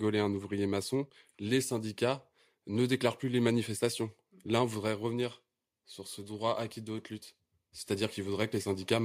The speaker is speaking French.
Rigolet, un ouvrier maçon, les syndicats ne déclarent plus les manifestations. L'un voudrait revenir sur ce droit acquis de haute lutte. C'est-à-dire qu'il voudrait que les syndicats,